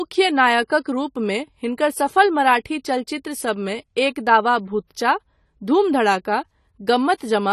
मुख्य नायकक रूपमे हिनकर सफल मराठी चलचित्रसभमे एक दावा भूतचा, धूम धड़ाका, गम्मत जमात,